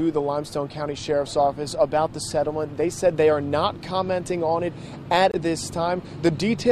the Limestone County Sheriff's Office about the settlement. They said they are not commenting on it at this time. The details